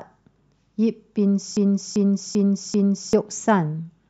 Yip Pin Xiu Yoke San